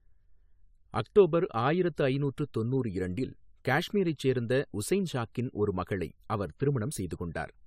October ஆயிரத்து ஐநூற்று தொண்ணூறு இரண்டில் காஷ்மீரைச் சேர்ந்த உசைன் சாக்கின் ஒரு மகளை அவர் திருமணம் செய்து கொண்டார்.